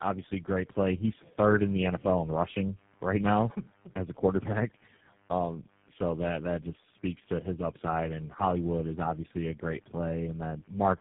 obviously great play he's third in the nfl in rushing right now as a quarterback. Um, so that that just speaks to his upside. And Hollywood is obviously a great play, and that Mark